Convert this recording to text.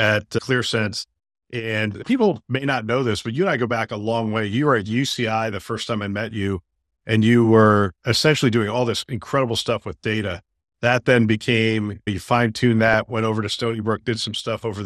at ClearSense. And people may not know this, but you and I go back a long way. You were at UCI the first time I met you, and you were essentially doing all this incredible stuff with data. That then became, you fine tuned that, went over to Stony Brook, did some stuff over